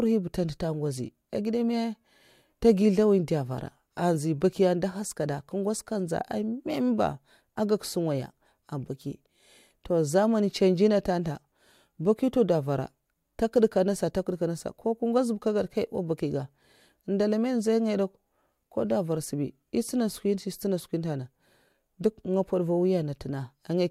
ngurhi ba' ntè ndèta ngwozi a gèda ma? Ntè gi zlèw in dè a vara anzi bakiya n dè haskada nga ngwoz nzè ah me'me'ba. agag sungaya' a baki toh zamani chaange na èn tè baki nta dow avara'n tè kid'ka nasa ntè kèd ka nasa ko nku ngwoz ba kagadka nwa bakiga ndala man nzèy ngaya dè kwa nko dwo var'sa'bi eh ntsina skwin nta eh ntsina skwinta na duwk nga mpwoda va nwiyabna ntenga, èn nga